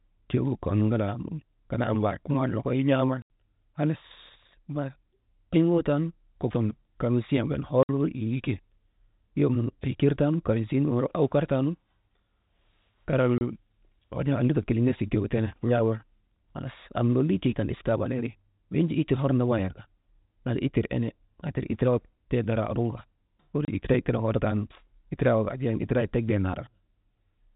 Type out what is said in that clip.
tigu kokon ŋalaa mbar, kuŋaal mokoy n̰aaman halas ayŋootan nu kokon karn̰isii embee nu hor yiken yom erker taanu karn̰isin, hor awkartaa nu karan wujaa wey lutok kilnksikt iigu tene. Am lolii tiigu istaanal ire weyin jaa itir hor nambay arka, lala itir ene aatir ka itiraayek wak daraa oroŋka kolii itirayek tenegu hortaanu itiraak tek dee nar.